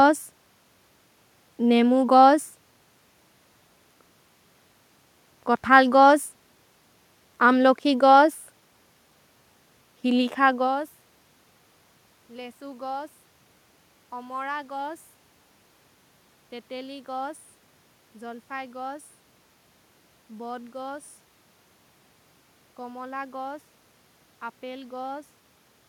गोस्, नेमु गोस्, कोथल् गोस्, अम्लोखि गोस्, हिलिख गोस्, लेसु गोस्, अमोर गोस्, तेतेलि गोस्, जोल्फै गोस्, बोद् गोस्, कमोल गोस्, अपेल् गोस्,